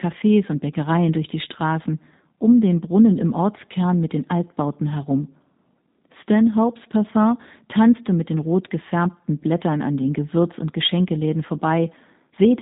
Cafés und Bäckereien durch die Straßen, um den Brunnen im Ortskern mit den Altbauten herum. Stanhopes Parfum tanzte mit den rot gefärbten Blättern an den Gewürz- und Geschenkeläden vorbei, wehte